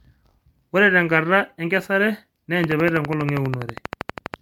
ore tee enkata enkesare naa enchipai te nkolong eunore